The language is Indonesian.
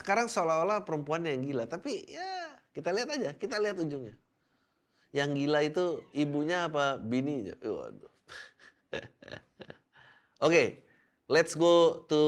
sekarang seolah-olah perempuannya yang gila, tapi ya kita lihat aja, kita lihat ujungnya. Yang gila itu ibunya apa bininya? Waduh. okay, let's go to